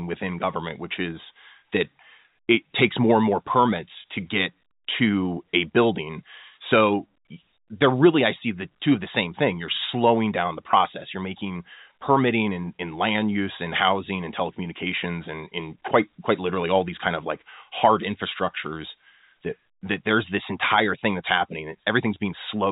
within government, which is that it takes more and more permits to get to a building. So they're really I see the two of the same thing. You're slowing down the process. You're making permitting and, in land use and housing and telecommunications and, in quite quite literally all these kind of like hard infrastructures that that there's this entire thing that's happening. everything's being slowed